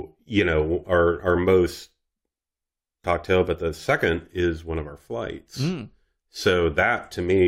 you know, our, our most, cocktail, but the second is one of our flights. Mm. So that to